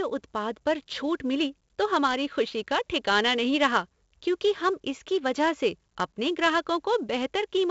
उत्पाद पर छूट मिली तो हमारी खुशी का ठिकाना नहीं रहा क्योंकि हम इसकी वजह से अपने ग्राहकों को बेहतर